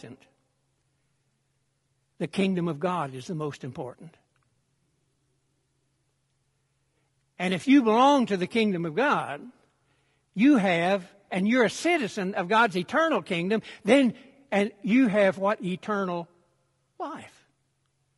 The kingdom of God is the most important. And if you belong to the kingdom of God, you have, and you're a citizen of God's eternal kingdom, then and you have what? Eternal life.